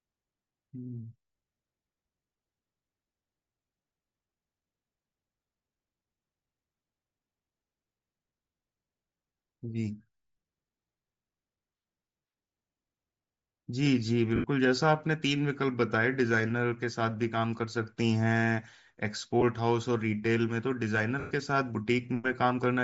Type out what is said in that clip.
हम्म, हम्म, जी जी बिल्कुल जैसा आपने तीन विकल्प बताए डिजाइनर के साथ भी काम कर सकती हैं एक्सपोर्ट हाउस और रिटेल में तो डिजाइनर के साथ बुटीक में काम करना